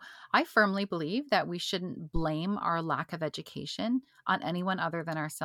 i firmly believe that we shouldn't blame our lack of education on anyone other than